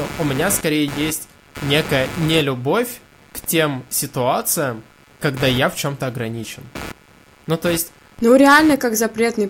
У меня скорее есть некая нелюбовь к тем ситуациям, когда я в чем-то ограничен. Ну, то есть... Ну, реально как запретный